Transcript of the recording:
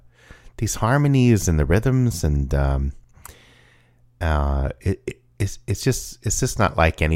these harmonies and the rhythms and um, uh, it, it it's it's just it's just not like